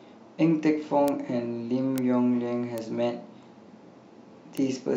Ng Teng Fong and Lim Yong Liang has Met This